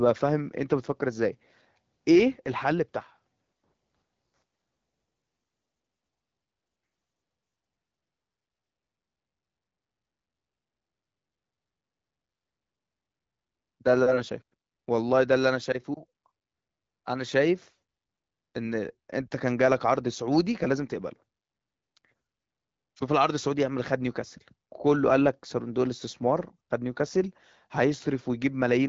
ابقى فاهم انت بتفكر ازاي ايه الحل بتاعها ده اللي انا شايفه والله ده اللي انا شايفه انا شايف ان انت كان جالك عرض سعودي كان لازم تقبله شوف العرض السعودي يعمل خد نيوكاسل كله قال لك صندوق الاستثمار خد نيوكاسل هيصرف ويجيب ملايين